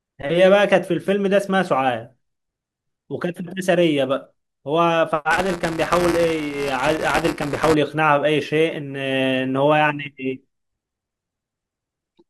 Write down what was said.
هي بقى كانت في الفيلم ده اسمها سعاد وكانت فتاة سريه بقى هو فعادل كان بيحاول ايه عادل كان بيحاول يقنعها باي شيء ان ان هو يعني